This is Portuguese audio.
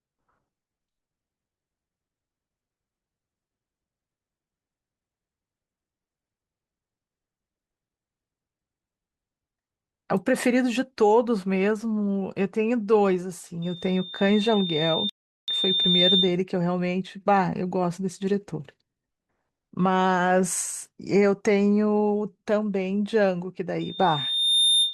É O preferido de todos mesmo. Eu tenho dois, assim. Eu tenho Cães de Aluguel, que foi o primeiro dele que eu realmente, bah, eu gosto desse diretor. Mas eu tenho também Django, que daí, bah,